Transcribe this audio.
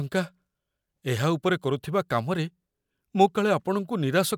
ଏହା ଉପରେ କରୁଥିବା କାମରେ ମୁଁ କାଳେ ଆପଣଙ୍କୁ ନିରାଶ